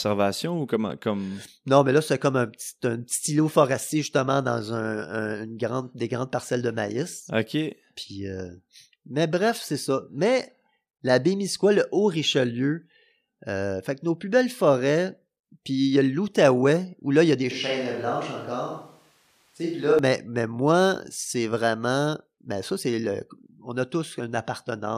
conservation ou comment, comme... Non, mais là, c'est comme un petit, un îlot forestier, justement, dans un, une grande, des grandes parcelles de maïs. OK. Puis. Euh, mais bref, c'est ça. Mais la Bémisquoi, le Haut-Richelieu, euh, fait que nos plus belles forêts, puis il y a l'Outaouais, où là, il y a des chênes blanches encore. Tu sais, puis là, mais, mais moi, c'est vraiment. Ben, ça, c'est le, on a tous une appartenance,